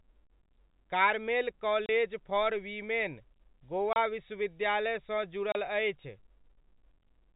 Carmel college for women Goa विश्वविद्यालय सँ जुड़ल अछि।